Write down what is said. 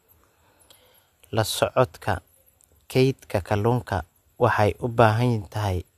La socodka kaydka kalluunka waxay u baahan tahay